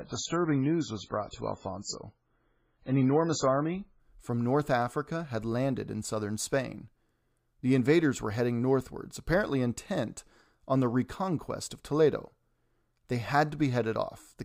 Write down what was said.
disturbing news was brought to Alfonso. An enormous army from North Africa had landed in southern Spain. The invaders were heading northwards, apparently intent on the reconquest of Toledo. They had to be headed off. The